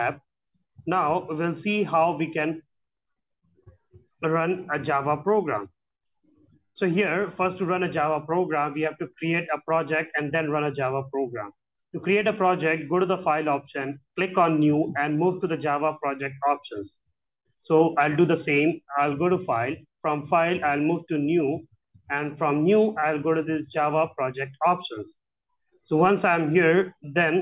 tab. Now we'll see how we can run a Java program. So here, first to run a Java program, we have to create a project and then run a Java program. To create a project, go to the file option, click on new and move to the Java project options. So I'll do the same. I'll go to file from file, I'll move to new. And from new, I'll go to this Java project options. So once I'm here, then